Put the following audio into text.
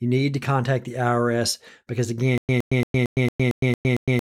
you need to contact the IRS because, again,